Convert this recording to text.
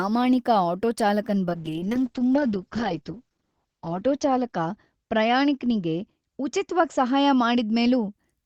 ಪ್ರಾಮಾಣಿಕ ಆಟೋ ಚಾಲಕನ್ ಬಗ್ಗೆ ನಂಗ್ ತುಂಬಾ ದುಃಖ ಆಯ್ತು. ಆಟೋ ಚಾಲಕ ಪ್ರಾಯಾಣಿಕ್ನಿಗೆ ಉಚಿತ್ವಾಗಿ ಸಹಾಯ ಮಾಡಿದ್ ಮೇಲೂ